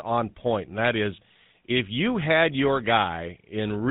on point, and that is if you had your guy in real